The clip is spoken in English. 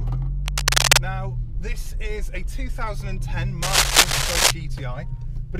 Now, this is a 2010 Mark VI Golf GTI, but